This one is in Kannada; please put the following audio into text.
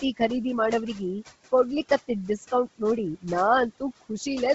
ಖರೀದಿ ಮಾಡವ್ರಿಗಿ ಕೊಡ್ಲಿಕತ್ತಿದ್‌ ಡಿಸ್ಕೌಂಟ್‌ ನೋಡಿ ನಾ ಅಂತೂ ಖುಷಿಲೇ